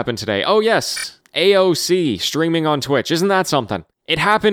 happened today? Oh yes, AOC streaming on Twitch. Isn't that something? It happened